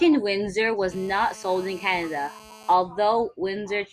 Windsor was not sold in Canada although Windsor